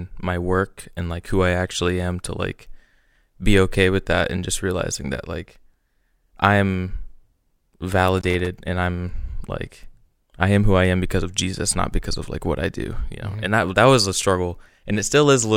my work and like who I actually am to like be okay with that and just realizing that like I'm validated and I'm like I am who I am because of Jesus, not because of like what I do, you know. Mm-hmm. And that that was a struggle, and it still is a